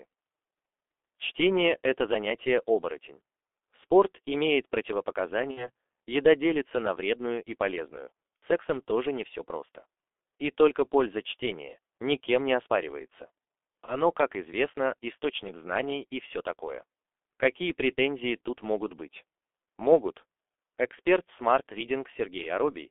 Чтение – это занятие оборотень. Спорт имеет противопоказания, еда делится на вредную и полезную, сексом тоже не все просто и только польза чтения никем не оспаривается. Оно, как известно, источник знаний и все такое. Какие претензии тут могут быть? Могут. Эксперт Smart Reading Сергей Аробий